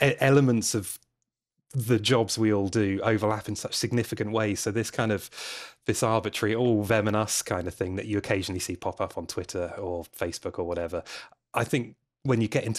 elements of the jobs we all do overlap in such significant ways. So this kind of this arbitrary all oh, them and us kind of thing that you occasionally see pop up on Twitter or Facebook or whatever. I think when you get into